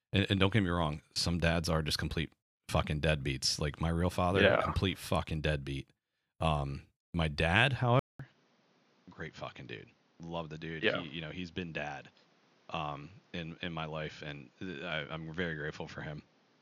and, and don't get me wrong some dads are just complete fucking deadbeats like my real father yeah. complete fucking deadbeat um, my dad, however, great fucking dude. Love the dude. Yeah. He, you know, he's been dad um, in in my life, and uh, I, I'm very grateful for him.